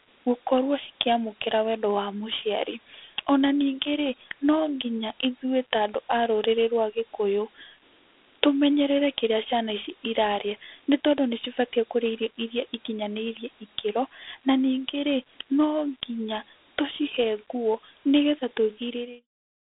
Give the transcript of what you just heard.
gũkorwo cikĩamũkĩra wendo wa mũciari. Ona ningĩ-rĩ, no nginya ithuĩ ta andũ a rũrĩrĩ rwa Gĩkũyũ tũmenyerere kĩrĩa ciana ici irarĩa, nĩtondũ nĩcibatiĩ kũrĩa irio iria ikinyanĩirie ikĩro. Na, ningĩ-rĩ, no nginya tũcihe nguo nĩgetha tũgirĩrĩrie mĩrimũ